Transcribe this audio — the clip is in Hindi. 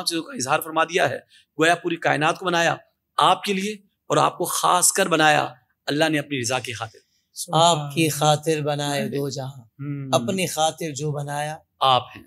चीजों का इजहार फरमा दिया है गोया पूरी कायनात को बनाया आपके लिए और आपको खास कर बनाया अल्लाह ने अपनी रजा की खातिर आपकी खातिर बनाए दो जहां हम्म। अपनी खातिर जो बनाया आप हैं